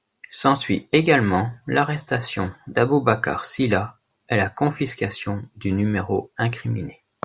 S'ensuit également l'arrestation d'Aboubacar Sylla et la confiscation du numéro incriminé.